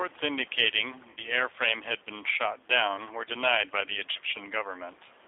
indicating the airframe had been shot down were denied by the Egyptian government.